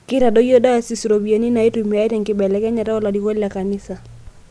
Keitadoyio diocese ropiyiani naitumiai tenkibelekenyata oo larikok lekanisa